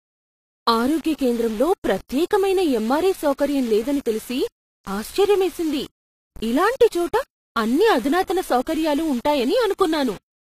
ఆరోగ్య కేంద్రంలో ప్రత్యేకమైన ఎంఆర్ఐ సౌకర్యం లేదని తెలిసి ఆశ్చర్యమేసింది. ఇలాంటి చోట అన్ని అధునాతన సౌకర్యాలు ఉంటాయని అనుకున్నాను.